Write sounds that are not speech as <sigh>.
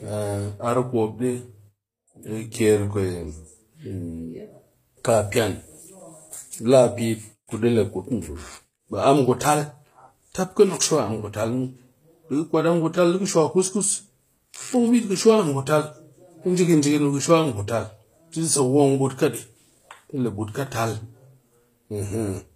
<hesitation> a ar ku mop di kyer <hesitation> ka kaa piyan, ku lapip, ku le kut ngurum, be am ku tal,. tap ki nok shwa am ku tal muw di ki kwat am ku tal di ka shwa kus-kus put kubit ke shwa am ku tal. ka ji kijikin ki shwa am ku tal, te sa wong buut ka, de le buut ka tal